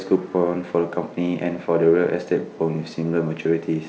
coupon for the company and for the real estate bonds with similar maturities